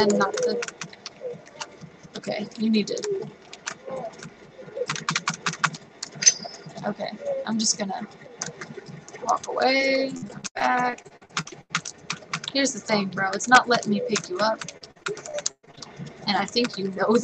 not the... Okay, you need it. Okay. I'm just gonna walk away, back. Here's the thing, bro. It's not letting me pick you up. And I think you know